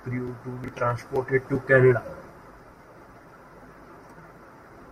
crew to be transported to Canada.